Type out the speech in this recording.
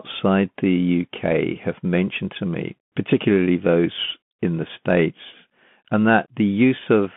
outside the UK have mentioned to me, particularly those in the States, and that the use of